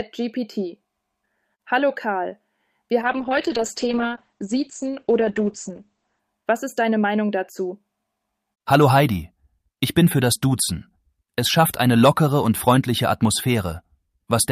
ChatGPT Hallo Karl, wir haben heute das Thema Siezen oder Duzen. Was ist deine Meinung dazu? Hallo Heidi, ich bin für das Duzen. Es schafft eine lockere und freundliche Atmosphäre. Was